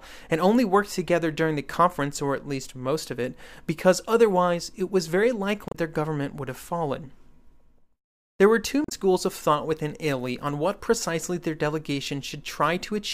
and only worked together during the conference, or at least most of it, because otherwise it was very likely their government would have fallen. There were two schools of thought within Italy on what precisely their delegation should try to